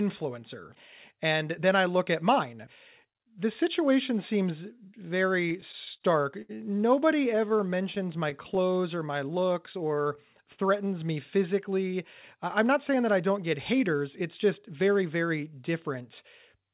influencer, and then I look at mine the situation seems very stark. Nobody ever mentions my clothes or my looks or threatens me physically. I'm not saying that I don't get haters, it's just very, very different